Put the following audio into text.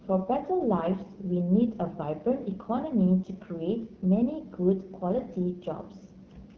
for better lives we need a vibrant economy to create many good quality jobs